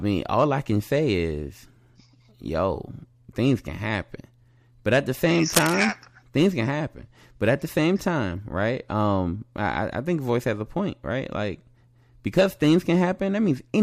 mean, all I can say is yo, things can happen. But at the same things time, can things can happen. But at the same time, right? Um, I, I think voice has a point, right? Like because things can happen, that means